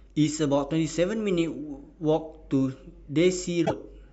It's about twenty seven minutes' Walk to Daisy Road